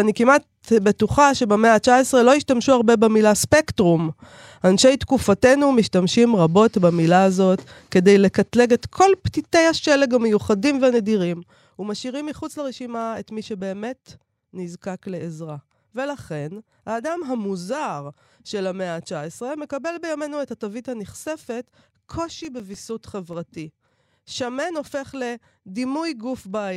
אני כמעט בטוחה שבמאה ה-19 לא השתמשו הרבה במילה ספקטרום. אנשי תקופתנו משתמשים רבות במילה הזאת כדי לקטלג את כל פתיתי השלג המיוחדים והנדירים, ומשאירים מחוץ לרשימה את מי שבאמת נזקק לעזרה. ולכן, האדם המוזר של המאה ה-19 מקבל בימינו את התווית הנכספת קושי בוויסות חברתי. שמן הופך לדימוי גוף